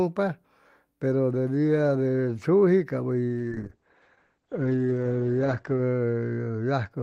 mʉŋpa pero de dia tzuji cap hʉy hʉy yajcʉ yajcʉ